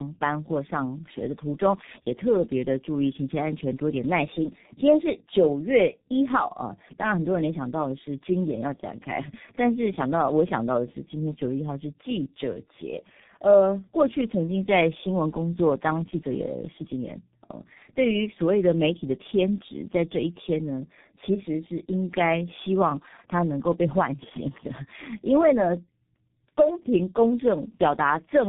班或上学的途中，也特别的注意行车安全，多点耐心。今天是九月一号啊，当然很多人联想到的是军演要展开，但是想到我想到的是，今天九月一号是记者节。呃，过去曾经在新闻工作当记者也十几年，呃，对于所谓的媒体的天职，在这一天呢，其实是应该希望他能够被唤醒的，因为呢。公平公正、表达正